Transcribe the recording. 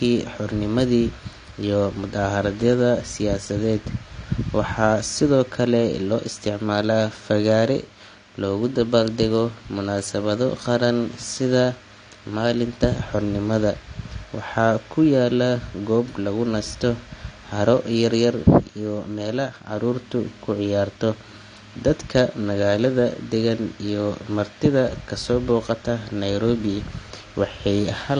xornimada iyo mudaaharaadyada siyaasadeed. Waxaa sidoo kale loo isticmaalaa fagaare loogu dabaaldego munaasabado qaran sida maalinta xornimada. Waxaa ku yaalla goob lagu nasto, haro yaryar, iyo meelo carruurtu ku ciyaarto. Dadka magaalada degan iyo martida kasoo booqata Nairobi waxay